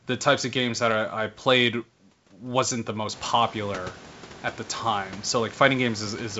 the types of games that I, I played wasn't the most popular at the time. So like fighting games is, is